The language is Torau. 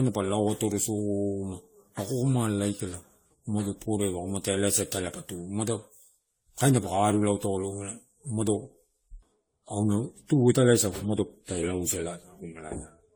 kainina pa lao atoro so oma ako ako mala aikava umado porewa, elaeasa italae pa tu, umado kainina paku arua lao taolo umado auna tu italaeasa umado pe lao salasa akomala.